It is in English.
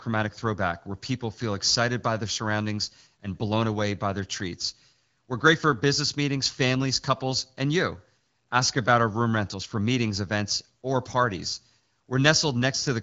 throwback where people feel excited by their surroundings and blown away by their treats. We're great for business meetings, families, couples, and you. Ask about our room rentals for meetings, events, or parties. We're nestled next to the